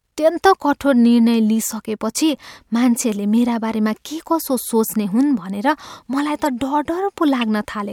अत्यन्त कठोर निर्णय लिइसकेपछि मान्छेहरूले मेराबारेमा के कसो सोच्ने हुन् भनेर मलाई त डर डर पो लाग्न थालेको